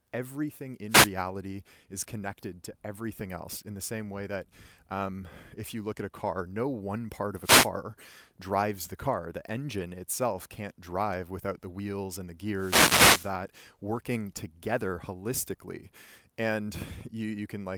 everything in reality is connected to everything else in the same way that um, if you look at a car, no one part of a car drives the car. The engine itself can't drive without the wheels and the gears and all of that working together holistically. And you, you can